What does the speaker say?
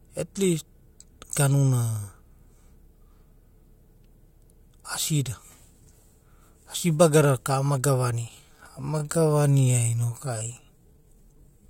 At least ganuna, asida, asi baga naka ama gava nia, ama gava nia noku,